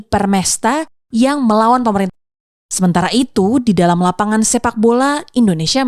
Permesta yang melawan pemerintah Sementara itu, di dalam lapangan sepak bola, Indonesia